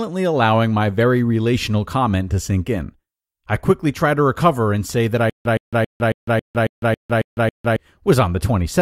allowing my very relational comment to sink in. I quickly tried to recover and say that I was on the 27th.